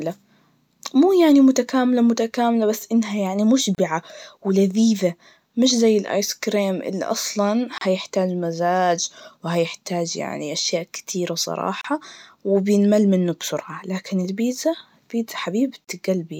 مو يعني متكاملة متكاملة, بس إنها يعني مشبعة, ولذيذة, مش الآيس كريم, اللي أصلاً هيحتاج مزاج, وهيحتاج يعني أشياء كثيرة بصراحة, وبينمل منه بسرعة, لكن البيتزا, البيتزا حبيبة جلبي